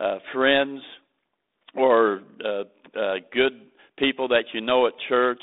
uh, friends or uh, uh, good people that you know at church